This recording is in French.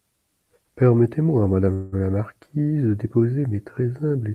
Permettez-moi, madame la marquise, de déposer mes très humbles et